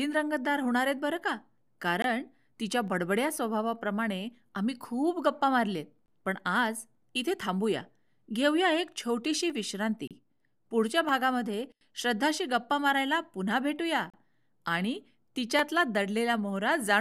रंगतदार होणार आहेत बरं का कारण तिच्या बडबड्या स्वभावाप्रमाणे आम्ही खूप गप्पा मारलेत पण आज इथे थांबूया घेऊया एक छोटीशी विश्रांती पुढच्या भागामध्ये श्रद्धाशी गप्पा मारायला पुन्हा भेटूया आणि तिच्यातला दडलेला मोहरा जाणून